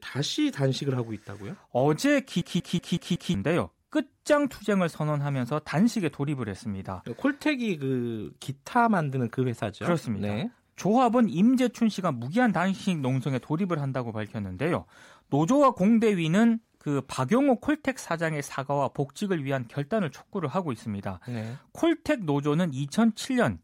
다시 단식을 하고 있다고요? 어제 기자회견을 가졌는데요. 끝장 투쟁을 선언하면서 단식에 돌입을 했습니다. 콜택이 그 기타 만드는 그 회사죠. 그렇습니다. 네. 조합은 임재춘 씨가 무기한 단식 농성에 돌입을 한다고 밝혔는데요. 노조와 공대위는 그 박용호 콜택 사장의 사과와 복직을 위한 결단을 촉구를 하고 있습니다. 네. 콜택 노조는 2007년